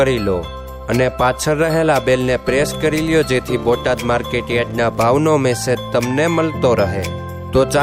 કરી લો અને પાછળ રહેલા બેલને પ્રેસ કરી લ્યો જેથી બોટાદ માર્કેટ યાર્ડના ભાવનો મેસેજ તમને મળતો રહે તો